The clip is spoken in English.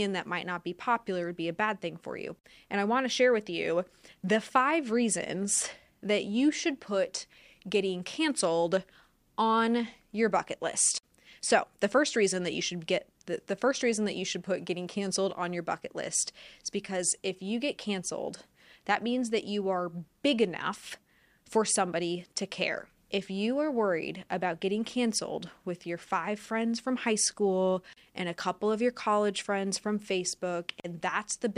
that might not be popular would be a bad thing for you. And I want to share with you the five reasons that you should put getting canceled on your bucket list. So, the first reason that you should get the, the first reason that you should put getting canceled on your bucket list is because if you get canceled, that means that you are big enough for somebody to care. If you are worried about getting canceled with your five friends from high school and a couple of your college friends from Facebook, and that's the